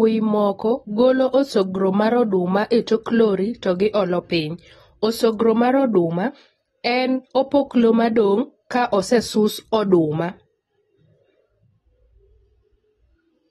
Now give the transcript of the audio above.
moko golo osogro mar oduma e tok lori to giolo piny. Osogro mar oduma en opoklo madong' ka osesus oduma